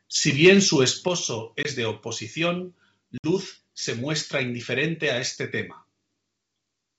Si bien su esposo es de oposición, Luz se muestra indiferente a este tema.